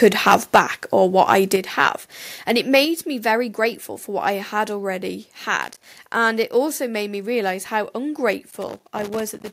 have back or what I did have. And it made me very grateful for what I had already had. And it also made me realize how ungrateful I was at the